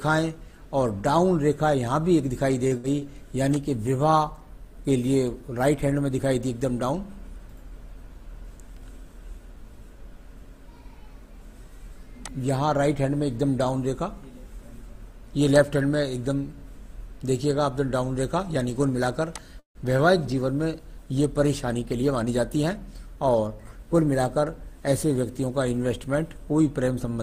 रेखाएं और डाउन रेखा यहां भी एक दिखाई दे गई यानी कि विवाह के लिए राइट हैंड में दिखाई दी एकदम डाउन यहां राइट हैंड में एकदम डाउन रेखा ये लेफ्ट हैंड में एकदम देखिएगा आप तो डाउन रेखा यानी कुल मिलाकर वैवाहिक जीवन में ये परेशानी के लिए मानी जाती हैं और कुल मिलाकर ऐसे व्यक्तियों का इन्वेस्टमेंट कोई प्रेम संबंधों